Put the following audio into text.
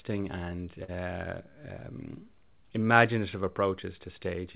and uh, um, imaginative approaches to staging.